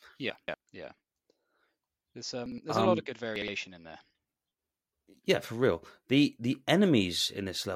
Yeah, yeah. There's um, there's a lot um of good variation in there yeah, for real. The the enemies in this